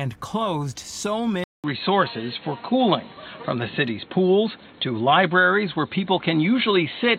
and closed so many resources for cooling, from the city's pools to libraries where people can usually sit